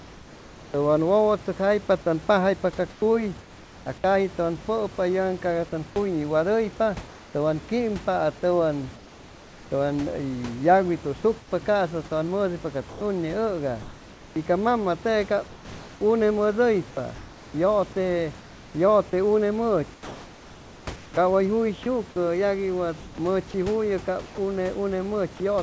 tʉwan wʉwʉ tzʉcjaipa tʉn pajaipa ca cuy a caji tʉwan pʉpa yʉgan caga tʉwan cuy niwadʉypa tʉwan quimpa a tʉwan tʉwan hʉy yacwitusucpa ca'asa tʉwan mʉdʉypa ca tʉn une hʉgay ca ma'ma tʉgay cap une mʉdʉypa yʉte yʉte une mʉchi cap way juyshucʉ yagui wat mʉchi juyʉ cap une une mʉchi